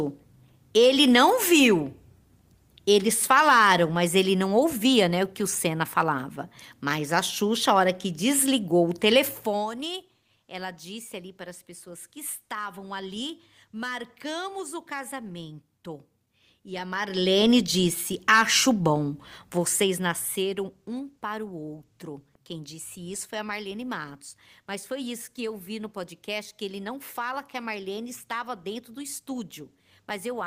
Ele não viu, eles falaram, mas ele não ouvia, né, o que o Senna falava. Mas a Xuxa, a hora que desligou o telefone, ela disse ali para as pessoas que estavam ali: "Marcamos o casamento". E a Marlene disse: "Acho bom. Vocês nasceram um para o outro. Quem disse isso foi a Marlene Matos. Mas foi isso que eu vi no podcast que ele não fala que a Marlene estava dentro do estúdio. Mas eu